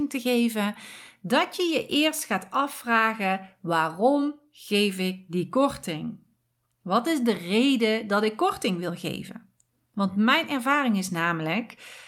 te geven, dat je je eerst gaat afvragen waarom geef ik die korting? Wat is de reden dat ik korting wil geven? Want mijn ervaring is namelijk